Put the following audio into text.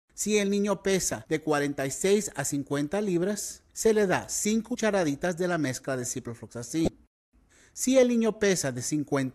Si el niño pesa de 46 a 50 libras, se le da 5 cucharaditas de la mezcla de ciprofloxacin. Si el niño pesa de 51